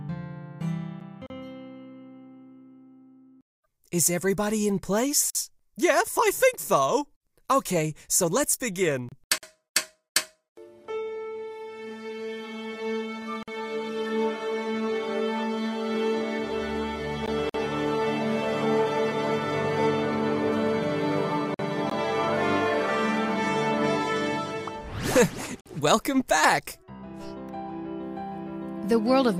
Is everybody in place? Yes, I think so. Okay, so let's begin. Welcome back! The world of